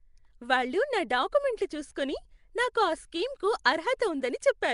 వాళ్ళు నా డాక్యుమెంట్లు చూసుకొని, నాకు ఆ స్కీమ్కు అర్హత ఉందని చెప్పారు.